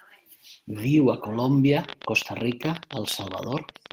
Viu a Colòmbia, Costa Rica, El Salvador,